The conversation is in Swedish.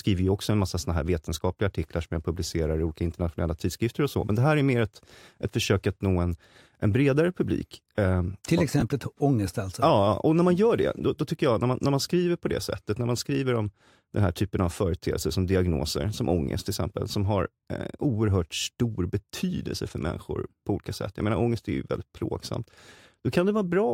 skriver ju också en massa såna här vetenskapliga artiklar som jag publicerar i olika internationella tidskrifter och så, men det här är mer ett, ett försök att nå en, en bredare publik. Ehm, till och, exempel ångest alltså? Ja, och när man gör det, då, då, tycker jag, när man, när man skriver på det sättet, när man skriver om den här typen av företeelser som diagnoser, som ångest till exempel, som har eh, oerhört stor betydelse för människor på olika sätt. Jag menar, ångest är ju väldigt plågsamt då kan det vara bra